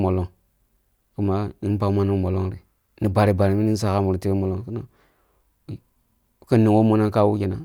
mollong kuma ah! Yin pakni man nī mollong ri? Ni bari bari mini kin sagha muri tebe mollong? Kina ning woh munam ka wu kenan?